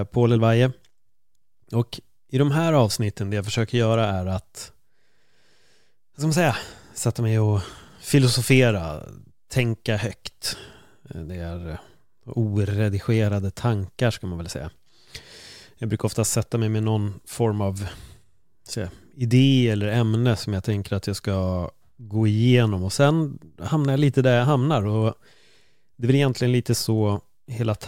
Paul Elvaje. Och i de här avsnitten, det jag försöker göra är att, vad ska man säga, sätta mig och filosofera, tänka högt. Eh, det är eh, oredigerade tankar ska man väl säga. Jag brukar ofta sätta mig med någon form av säga, eh, idé eller ämne som jag tänker att jag ska gå igenom och sen hamnar jag lite där jag hamnar och det är väl egentligen lite så hela